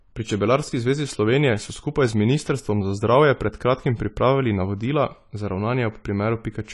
Pri Čebelarski zvezi Slovenije so skupaj z ministrstvom za zdravje pred kratkim pripravili navodila za ravnanje ob primeru pika